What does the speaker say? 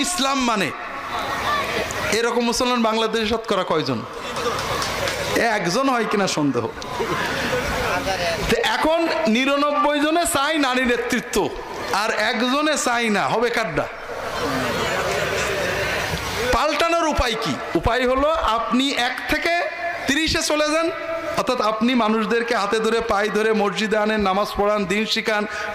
ইসলাম মানে এরকম মুসলমান বাংলাদেশে শতকরা কয়জন একজন হয় কিনা সন্দেহ এখন নিরানব্বই জনে চাই নারী নেতৃত্ব আর একজনে চাই না হবে কাড্ডা পাল্টানোর উপায় কি উপায় হলো আপনি এক থেকে তিরিশে চলে যান অর্থাৎ আপনি মানুষদেরকে হাতে ধরে পায়ে ধরে মসজিদে আনেন নামাজ পড়ান দিন শিখান